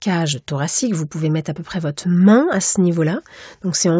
cage thoracique, vous pouvez mettre à peu près votre main à ce niveau-là. Donc c'est en